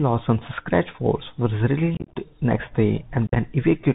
Lawson's scratch force was relieved next day and then evacuated